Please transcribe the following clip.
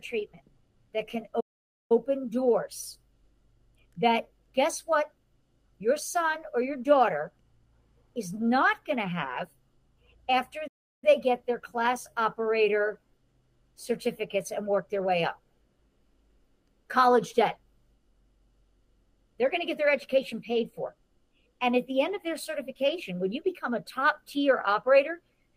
treatment that can open doors that guess what? Your son or your daughter is not going to have after they get their class operator certificates and work their way up. College debt. They're going to get their education paid for. And at the end of their certification, when you become a top tier operator,